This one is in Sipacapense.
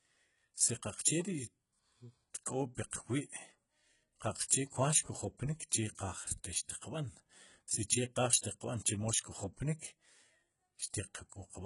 si qaqche ri'xtk'oob'piq wi' qaqche kwaant kuj jopnik che qaaj tiq b'an, si che qaaj xtiqb'an chemo xkoj jopnik xtiq